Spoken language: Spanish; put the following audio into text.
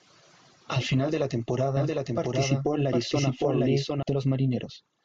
Al final de la temporada, participó en la Arizona Fall League de los Marineros.